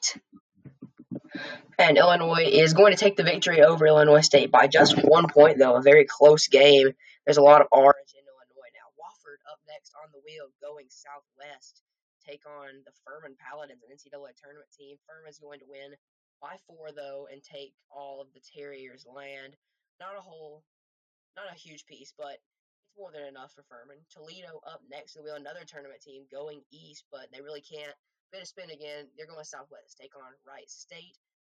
and Illinois is going to take the victory over Illinois State by just one point, though. A very close game. There's a lot of orange in Illinois now. Wofford up next on the wheel, going southwest, take on the Furman Paladins, an NCAA tournament team. Furman's going to win by four, though, and take all of the Terriers' land. Not a whole, not a huge piece, but it's more than enough for Furman. Toledo up next to the wheel, another tournament team going east, but they really can't. If are had to spin again, they're going southwest, take on Wright State